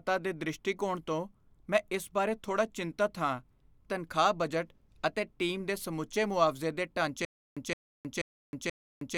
ਦੇ ਦ੍ਰਿਸ਼ਟੀਕੋਣ ਤੋਂ, ਮੈਂ ਇਸ ਬਾਰੇ ਥੋੜ੍ਹਾ ਚਿੰਤਤ ਹਾਂ ਤਨਖਾਹ ਬਜਟ ਅਤੇ ਟੀਮ ਦੇ ਸਮੁੱਚੇ ਮੁਆਵਜ਼ੇ ਦੇ ਢਾਂਚੇ